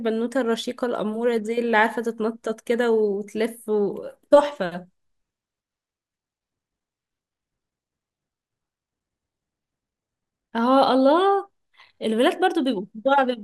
البنوتة الرشيقة الأمورة دي اللي عارفة تتنطط كده وتلف و- تحفة اه الله الولاد برضو بيبقوا بتوع